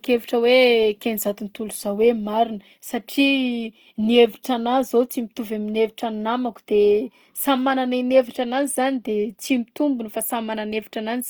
hoe eken'zao tontolo zao hoe marina satria ny hevitranahy zao tsy mitovy amin'ny hevitran'ny namako de samy manana i- ny hevitrananzy zany de tsy mitombina fa samy manana hevitrananzy